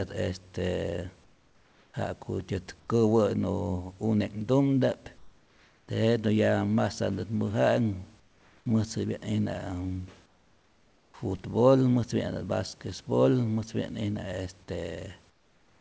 este ja'kutyät käwä'nu une'knhtumta'p, tejenä ya masantät mäja'äk mäjtzäpyat'ijna futbol, mäjtzäpyat basquesbol, mäjtzäpya't'ijna estee